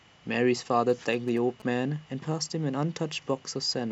Mary's father thanked the old man and passed him an untouched box sandwiches